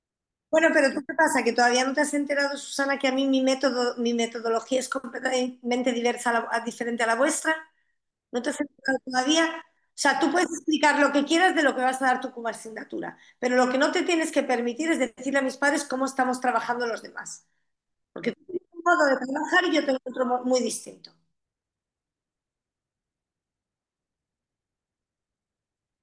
Bueno, pero ¿tú qué pasa? Que todavía no te has enterado, Susana, que a mí mi método, mi metodología es completamente diversa a la- a- diferente a la vuestra. No te has explicado todavía. O sea, tú puedes explicar lo que quieras de lo que vas a dar tú como asignatura, pero lo que no te tienes que permitir es decirle a mis padres cómo estamos trabajando los demás. Porque tú tienes un modo de trabajar y yo tengo otro mo- muy distinto.